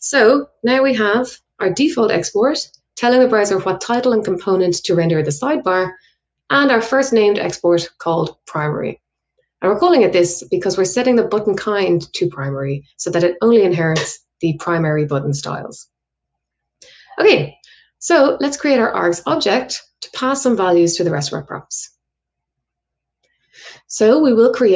So now we have our default export telling the browser what title and component to render the sidebar and our first named export called primary. And we're calling it this because we're setting the button kind to primary so that it only inherits the primary button styles. Okay, so let's create our args object to pass some values to the rest of our props. So we will create